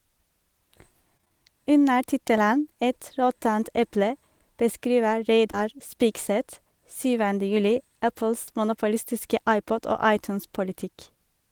Under tittelen «Et råttent eple» beskriver Reidar Spigseth 7. juli Apples monopolistiske iPod- og iTunes-politikk.